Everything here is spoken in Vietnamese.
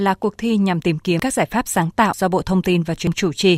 là cuộc thi nhằm tìm kiếm các giải pháp sáng tạo do Bộ Thông tin và Truyền chủ trì,